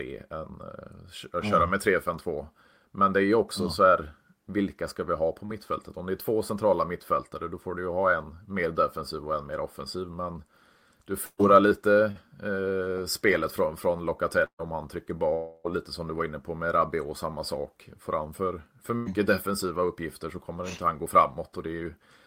än uh, köra mm. med 3-5-2. Men det är ju också mm. så här, vilka ska vi ha på mittfältet? Om det är två centrala mittfältare, då får du ju ha en mer defensiv och en mer offensiv. Men du förlorar ja. lite eh, spelet från, från Locatelli om han trycker bak och lite som du var inne på med Rabiot, samma sak. Får han för, för mycket mm. defensiva uppgifter så kommer inte han gå framåt och det är ju